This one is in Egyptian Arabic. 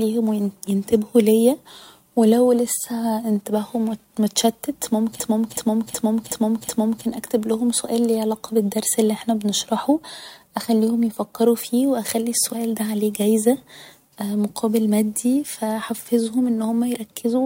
اخليهم ينتبهوا ليا و لو لسة انتباههم مت متشتت ممكن اكتبلهم سؤال له علاقة بالدرس اللي احنا بنشرحه اخليهم يفكروا فيه و اخلي السؤال ده عليه جايزة مقابل مادي ف احفزهم ان هما يركزوا